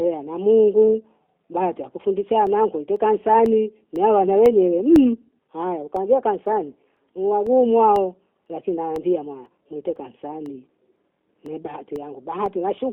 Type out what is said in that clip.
na Mungu, bahati ya kufundisha nangu itwe kansani, nao wana wenyewe aya ukaambia kansai ni wagumu hao lakini nawambia mwaya mwite kansani, ni bahati yangu, bahati nashukuru,